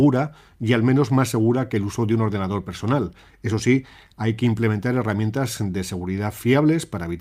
segura y al menos más segura que el uso de un ordenador personal. Eso sí, hay que implementar herramientas de seguridad fiables para evitar